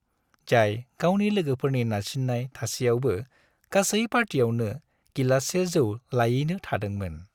जाय गावनि लोगोफोरनि नारसिन्नाय थासेयावबो गासै पार्टियावनो गिलाससे जौ लायैनो थादोंमोन।